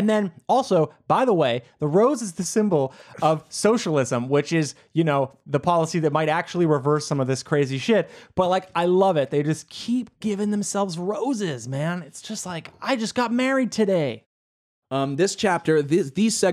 And then also, by the way, the rose is the symbol symbol of socialism, which is, you know, the policy that might actually reverse some of this crazy shit. But like, I love it. They just keep giving themselves roses, man. It's just like, I just got married today. Um, this chapter, th- these